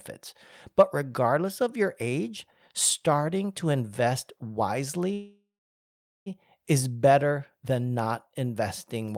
but regardless of your age, starting to invest wisely is better than not investing